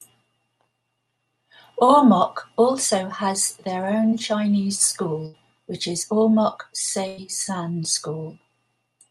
Ormoc also has their own Chinese school which is Ormoc Se San School.